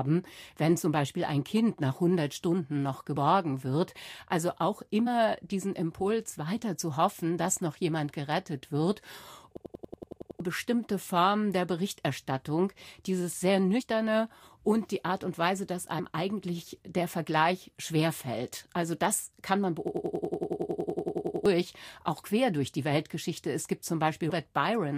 haben, wenn zum Beispiel ein Kind nach 100 Stunden noch geborgen wird. Also auch immer diesen Impuls, weiter zu hoffen, dass noch jemand gerettet wird. bestimmte Formen der Berichterstattung, dieses sehr nüchterne und die Art und Weise, dass einem eigentlich der Vergleich schwerfällt. Also das kann man beobachten hindurch, auch quer durch die Weltgeschichte. Es gibt zum Beispiel Robert Byron,